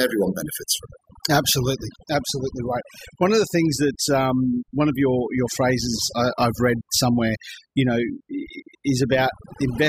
everyone benefits from it. Absolutely, absolutely right. One of the things that um, one of your your phrases I, have read somewhere, you know, is about